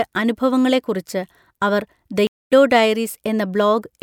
അനുഭവങ്ങളെക്കുറിച്ച് അവര്‍ The Yellow Diaries എന്ന blog